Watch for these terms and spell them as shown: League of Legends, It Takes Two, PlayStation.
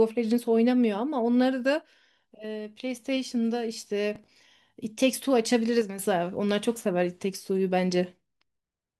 of Legends oynamıyor ama onları da e, PlayStation'da işte It Takes Two açabiliriz mesela. Onlar çok sever It Takes Two'yu bence.